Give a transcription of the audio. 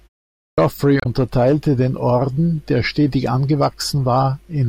Geoffrey unterteilte den Orden, der stetig angewachsen war, in